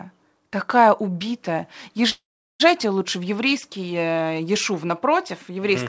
такая убитая. Езжайте лучше в еврейский э, Ешув напротив, еврейское